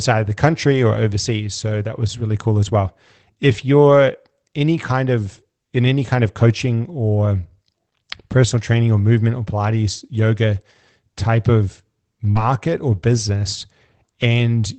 side of the country or overseas so that was really cool as well if you're any kind of in any kind of coaching or personal training or movement or pilates yoga type of market or business and